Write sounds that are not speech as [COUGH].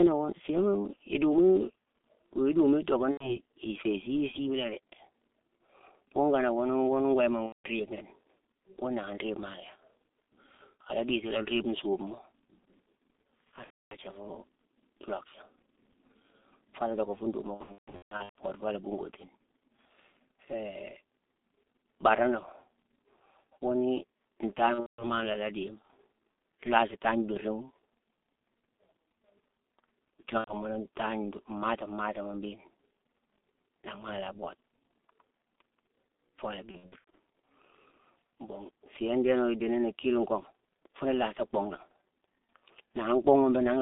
wune siiyoma iduuma-wuu iduuma idockani iféé isisi ma la dé. wongonowu wune wune nguyima yick nini, wune nangha an riibe ma langhi. A la diisilé riibe nsuubma, asa kaji fu lhockjé. Faa a la docké fuu nduuma roometu, nangh maa la a la boode foo a la bhuugatine. [HESITATION] baaronenowu, wune ii ntaagne nkurma lé a la dééme, lhaasi tangne bérima, jongu mune ntaagne mmati-maatame mune bééghine, nanghma a la boode, foo a la bhimbir. Mbon siiyone ndéénowu idi nini kilinghkong, fune laasi bhungh na. Nangha bhungh ghune bééghine nanghna